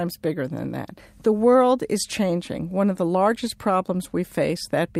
times bigger than that. The world is changing. One of the largest problems we face, that